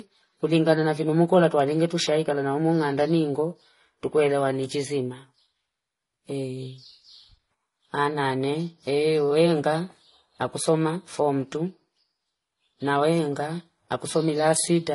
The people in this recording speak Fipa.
kulingana na vile Mungu natualinge tushaikana na mung'anda ningu tukuelewani chizima. Anane wenga akusoma fomu tu naweenga akusomi la sita